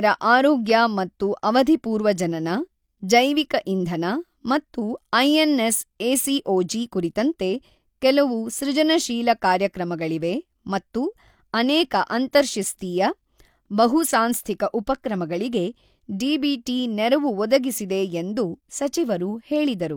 ಆರೋಗ್ಯ ಮತ್ತು ಅವಧಿಪೂರ್ವ ಜನನ, ಜೈವಿಕ ಇಂಧನ ಮತ್ತು ಐಎನ್ಎಸ್ಎಸಿಒಜಿ ಕುರಿತಂತೆ ಕೆಲವು ಸೃಜನಶೀಲ ಕಾರ್ಯಕ್ರಮಗಳಿವೆ ಮತ್ತು ಅನೇಕ ಅಂತರ್ಶಿಸ್ತೀಯ, ಬಹು ಸಾಂಸ್ಥಿಕ ಉಪಕ್ರಮಗಳಿಗೆ ಡಿಬಿಟಿ ನೆರವು ಒದಗಿಸಿದೆ ಎಂದು ಸಚಿವರು ಹೇಳಿದರು.